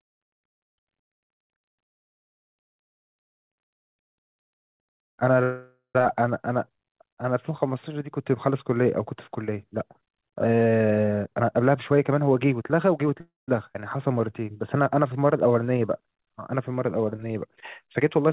انا لا انا انا انا 2015 دي كنت بخلص كليه او كنت في كليه لا آه انا قبلها بشويه كمان هو جه واتلغى وجه واتلغى يعني حصل مرتين بس انا انا في المره الاولانيه بقى آه، انا في المره الاولانيه بقى فجيت والله